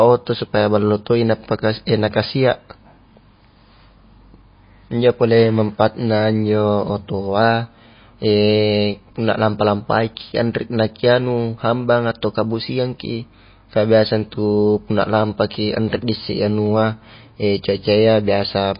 paoto supaya ballo toi nappaka nakasia, injo pole manfaat na injo otoa, punna lampa-lampaiki anre na kianu hambang atau kabosiangki, kah biasa intu punna lampaki anre diisse i anua cuaca ia biasa